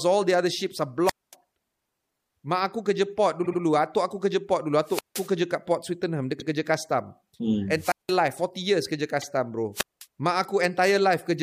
all the other ships are blocked. Mak aku kerja port dulu, atuk aku kerja port dulu, atuk kerja kat Port Swettenham, dia kerja custom. Mm. life 40 years kerja custom, bro. Mak aku entire life kerja